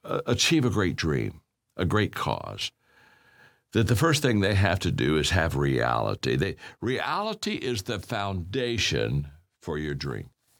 achieve a great dream, a great cause, that the first thing they have to do is have reality. They, reality is the foundation for your dream.